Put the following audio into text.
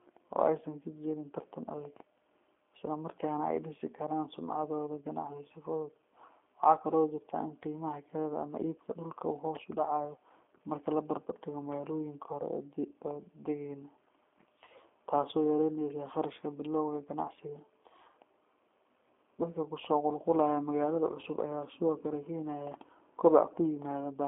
oo aysan ka jirin tartan adag, isla markaana ay dhisi karaan sumcaddooda ganacsi si fudud. Waxaa kale oo jirta in qiimaha kirada ama iibka dhulka uu hoos u dhacayo marka la barbar dhigo magaalooyinka hore u deggenaa, taasoo yareynaysa kharashka bilowga ganacsiga. Dadka ku soo qulqulaya magaalada cusub ayaa sidoo kale keenaya kobac ku yimaada